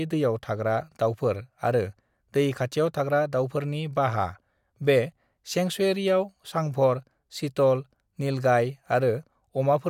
दैआव थाग्रा दाउफोर आरो दै खाथियाव थाग्रा दाउफोरनि बाहा, बे सेंक्सुवेरियाव सांभर, चीतल, नीलगाय आरो अमाफोरबो